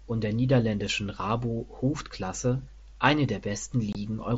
und der niederländischen Rabo Hoofdklasse eine der besten Ligen